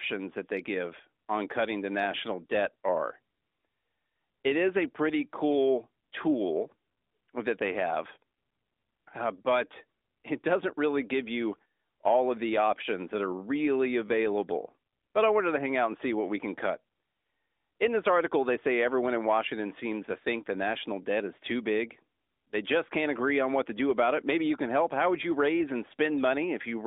options that they give on cutting the national debt are. It is a pretty cool tool that they have, uh, but it doesn't really give you all of the options that are really available. But I wanted to hang out and see what we can cut. In this article, they say everyone in Washington seems to think the national debt is too big. They just can't agree on what to do about it. Maybe you can help. How would you raise and spend money if you